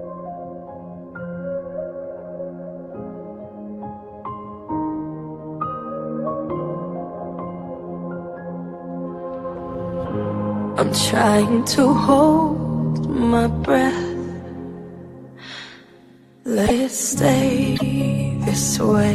to hold my breath. Let it stay this way.